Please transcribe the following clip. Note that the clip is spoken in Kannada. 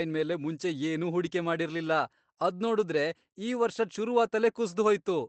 ಕಾಯಿನ್ ಮೇಲೆ ಮುಂಚೆ ಏನೂ ಹೂಡಿಕೆ ಮಾಡಿರ್ಲಿಲ್ಲ, ಅದ್ನೋಡುದ್ರೆ ಈ ವರ್ಷದ್ ಶುರುವಾತಲ್ಲೇ ಕುಸ್ದ್ ಹೋಯ್ತು..